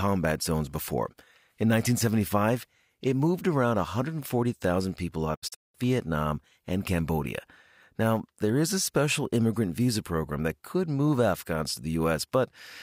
combat zones before. In 1975, it moved around 140,000 people out of South Vietnam and Cambodia. Now, there is a special immigrant visa program that could move Afghans to the U.S., but